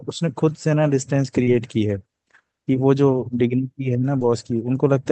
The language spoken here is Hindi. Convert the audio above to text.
उसने खुद से ना डिस्टेंस क्रिएट की है कि वो जो डिग्निटी है ना बॉस की उनको लगता